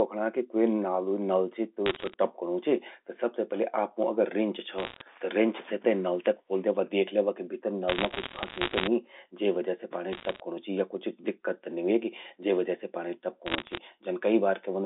द्योखणा कि क्वे नालु नल चि ज्वो टपकणूं चि। त सबसे पलि आपमूं अगर रिंच छौ त रिंच से ते नल ते ख्वोल ल्यवा, द्येख ल्यवा कि भितर नल मां कुछ फंस्यूं त नी। जे वजह से पाणि टपकणूं चि या कुछ दिक्कत त नि व्हेगि, जे वजह से पाणि टपकणूं चि। जन कई बार क्या व्हंद